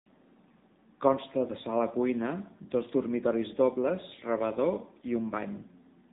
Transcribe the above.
Consta de sala-cuina, dos dormitoris dobles, rebedor i un bany.